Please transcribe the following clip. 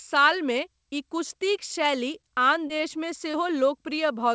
सालमे ई कुश्तीक शैली आन देशमे सेहो लोकप्रिय भऽ